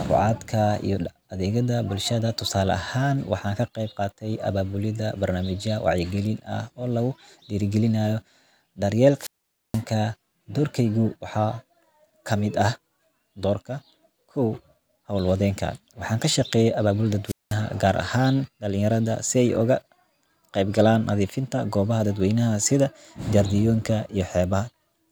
tabarucaadka iyo daqalaha bulshada tusaale ahaan waxaan ka qeeb qaate ababulida barnamija wacyi galin ah oo lagu diiri galinaya daryeelka deeganka, doorkeygu waxaa kamid ah howl wadeenka, waxaan kashaqeeye dad weynaha gaar ahaan dalinyarada si aay uga qeyb galaan nadiifinta goobaha dad weynaha sida xeebaha,